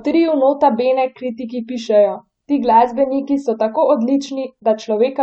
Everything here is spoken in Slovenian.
triu Nota Bene kritiki pišejo: 'Ti glasbeniki so tako odlični, da človeka